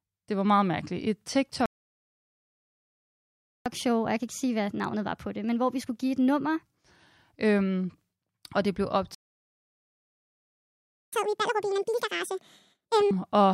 det var meget mærkeligt, et TikTok-show, og jeg kan ikke sige, hvad navnet var på det, men hvor vi skulle give et nummer, øhm, og det blev optaget ude i Ballerup i en eller anden bilgarage. Øhm, og